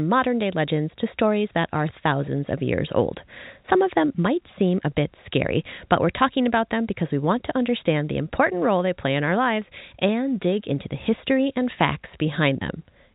modern day legends to stories that are thousands of years old. Some of them might seem a bit scary, but we're talking about them because we want to understand the important role they play in our lives and dig into the history and facts behind them.